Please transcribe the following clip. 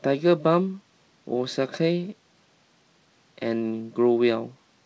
Tigerbalm Osteocare and Growell